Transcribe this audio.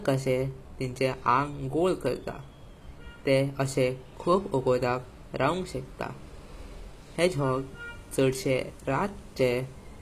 कश्ये तिंचे आंग गोल करता। तेह अशे खूप वगोत रवुंग शकता। हेजहॉग चडशे रातचे